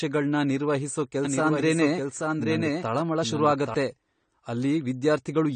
ಪರೀಕ್ಷೆಗಳ್ನ ನಿರ್ವಹಿಸೋ ಕೆಲ್ಸಾಂದ್ರೇನೇ ನಂಗ್ ತಳಮಳ ಶುರುಆಗತ್ತೆ. ಅಲ್ಲಿ ವಿದ್ಯಾರ್ಥಿಗಳು